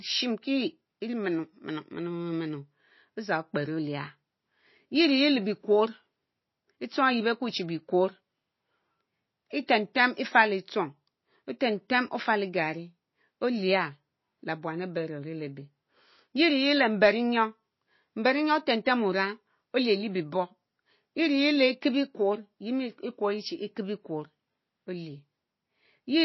Esimki, Eri-mènu-mènu odzang okperr oůarr. yea Eriri le bekwůorr, E'tchong ayie beh kuorr chi bèèquorr, Etem- fem efah bitchong, Etem-tem ifah lèèh Egarri oharr lebuam èbehh arè orilebeho. Yea eri- rie-le. mmberinyòng oh tem- tem wurang Èheh- lieh biborri Eri- rie-le ikep- įkep-ikwuorr, Èkùorryi chi ikep- ikwùorr, olieh.